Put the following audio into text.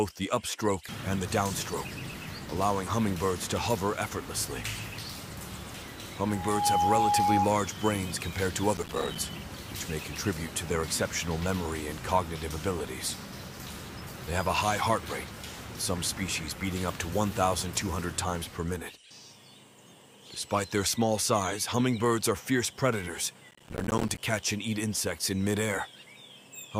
both the upstroke and the downstroke, allowing hummingbirds to hover effortlessly. Hummingbirds have relatively large brains compared to other birds, which may contribute to their exceptional memory and cognitive abilities. They have a high heart rate, some species beating up to 1,200 times per minute. Despite their small size, hummingbirds are fierce predators and are known to catch and eat insects in midair.